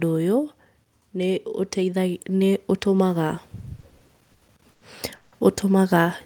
ũyũ nĩ ũtũmaga nyone